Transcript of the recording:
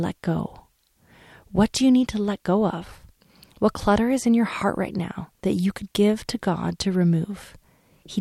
let go. What do you need to let go of? What clutter is in your heart right now that you could give to God to remove? He